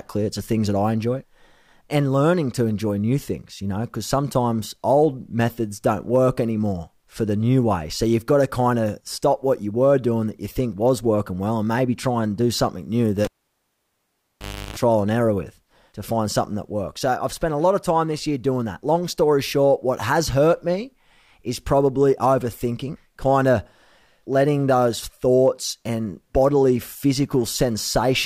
clear. It's the things that I enjoy and learning to enjoy new things, you know, because sometimes old methods don't work anymore for the new way. So you've got to kind of stop what you were doing that you think was working well and maybe try and do something new that trial and error with to find something that works. So I've spent a lot of time this year doing that. Long story short, what has hurt me is probably overthinking, kind of letting those thoughts and bodily physical sensations